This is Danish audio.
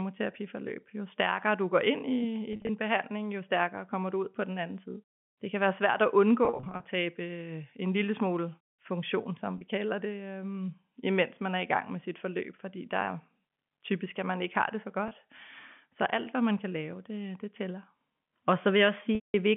kemoterapiforløb. Jo stærkere du går ind i, i din behandling, jo stærkere kommer du ud på den anden side. Det kan være svært at undgå at tabe øh, en lille smule funktion, som vi kalder det, øhm, imens man er i gang med sit forløb, fordi der er, typisk, at man ikke har det så godt. Så alt, hvad man kan lave, det, det tæller. Og så vil jeg også sige, det er